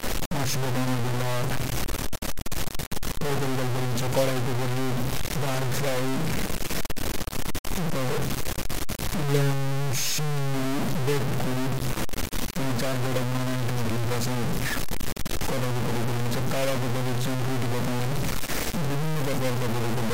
मासु पकौने बेला तै तरिका ले गरिन्छ। कराइ को प्रयोग दाल फ्राइ अह्ह लौन, सेल, बत्कु यिनि चाडबाड मा बनौने आइटम कि लेखा कराइ को प्रयोग गरिन्छ्। तावा को प्रयोग चाइ रोटी पकाउन। यि बिभिन्न प्रयोग